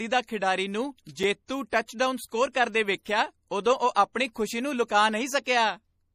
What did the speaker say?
ਖਿਡਾਰੀ ਨੂੰ ਜੇਤੂ ਟੱਚਡਾਊਨ ਸਕੋਰ ਕਰਦੇ ਵੇਖਿਆ ਉਦੋਂ ਓਹ ਆਪਣੀ ਖੁਸ਼ੀ ਨੂੰ ਲੁਕਾ ਨਹੀਂ ਸਕਿਆ